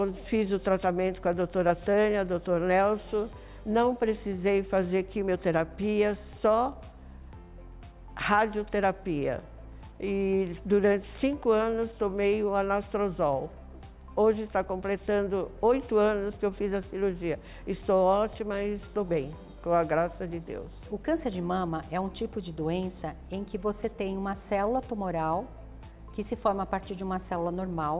Quando fiz o tratamento com a doutora Tânia, doutor Nelson, não precisei fazer quimioterapia, só radioterapia. E durante cinco anos tomei o anastrozol. Hoje está completando oito anos que eu fiz a cirurgia. Estou ótima e estou bem, com a graça de Deus. O câncer de mama é um tipo de doença em que você tem uma célula tumoral que se forma a partir de uma célula normal